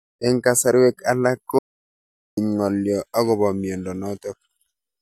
Eng'kasarwek alak ko ng'alyo akopo miondo notok